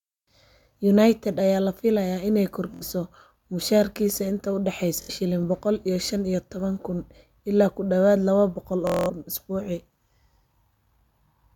United ayaa la filayaa inay kordhiso mushaharkiisa inta u dhaxaysa shilin boqol iyo shaan iyo toban kun ilaa ku dhawaad ​​labo boqol kun isbuucii.